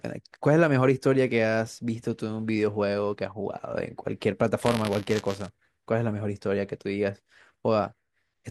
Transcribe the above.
pena. ¿Cuál es la mejor historia que has visto tú en un videojuego, que has jugado en cualquier plataforma, cualquier cosa? ¿Cuál es la mejor historia que tú digas? Oda, esta